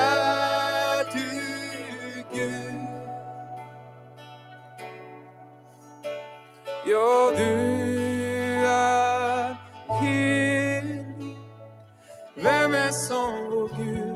Är du, Gud? Ja, du är helig. Vem är som vår Gud?